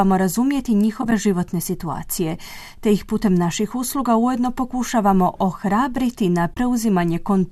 razumjeti njihove životne situacije, te ih putem naših usluga ujedno pokušavamo ohrabriti na preuzimanje